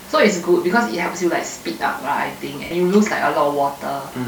so is good because it helps you like speed up lah I think and you lose like a lot of water